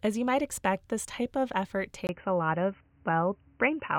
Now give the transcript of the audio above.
As you might expect, this type of effort takes a lot of, well, brain